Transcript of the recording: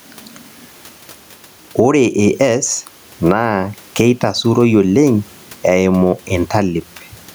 Ore AS naa keitasuroi oleng eimu intalip.